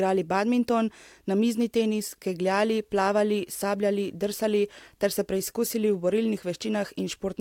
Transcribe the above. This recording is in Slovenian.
igrali badminton, namizni tenis, kegljali, plavali, sabljali, drsali ter se preizkusili v borilnih veščinah in športnem